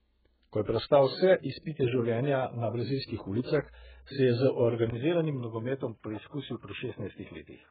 Ko je prestal vse izpite življenja na brazilskih ulicah, se je z organiziranim nogometom preizkusil pri šestnajstih letih.